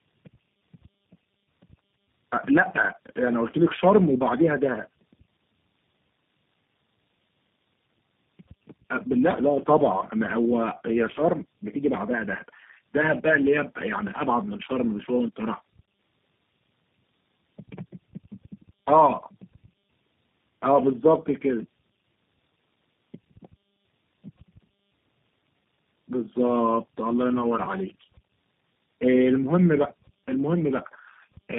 آه، لا آه، انا قلت لك شرم وبعديها دهب آه، لا لا طبعا ما هو هي شرم بتيجي بعدها دهب دهب بقى اللي هي بقى يعني ابعد من شرم بشويه وانت رايح اه اه بالظبط كده بالظبط الله ينور عليك آه، المهم بقى المهم بقى